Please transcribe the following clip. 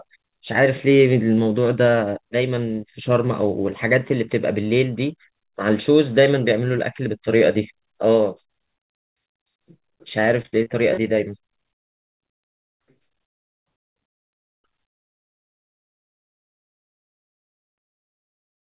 فمش عارف ليه الموضوع ده دايما في شرم او الحاجات اللي بتبقى بالليل دي مع الشوز دايما بيعملوا الاكل بالطريقة دي اه مش عارف ليه الطريقة دي دايما